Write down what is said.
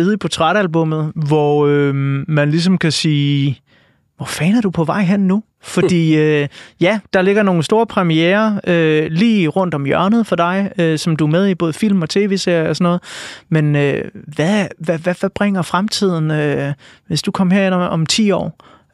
side i portrætalbummet, hvor øh, man ligesom kan sige, hvor fanden er du på vej hen nu? Fordi øh, ja, der ligger nogle store premiere øh, lige rundt om hjørnet for dig, øh, som du er med i både film og tv-serier og sådan noget. Men øh, hvad, hvad, hvad, hvad bringer fremtiden, øh, hvis du kommer her om, om 10 år?